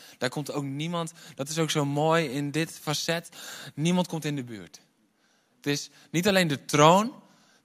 daar komt ook niemand, dat is ook zo mooi in dit facet, niemand komt in de buurt. Het is niet alleen de troon, het